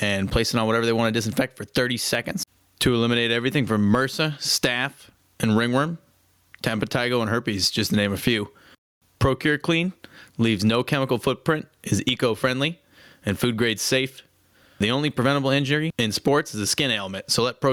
and place it on whatever they want to disinfect for 30 seconds to eliminate everything from MRSA, staph, and ringworm, impetigo and herpes, just to name a few. Procure Clean leaves no chemical footprint, is eco friendly, and food grade safe. The only preventable injury in sports is a skin ailment, so let